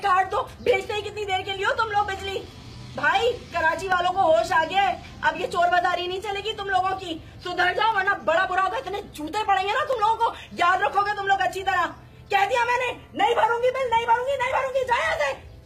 काट दो भेजते ही कितनी देर के लिए हो तुम लोग बिजली भाई कराची वालों को होश आ गया है अब ये चोर बाजारी नहीं चलेगी तुम लोगों की सुधर जाओ वरना बड़ा बुरा होगा इतने जूते पड़ेंगे ना तुम लोगों को याद रखोगे तुम लोग अच्छी तरह कह दिया मैंने नहीं भरूंगी बिल नहीं भरूंगी नहीं भरूंगी जाए